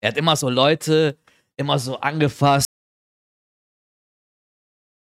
Er hat immer so Leute, immer so angefasst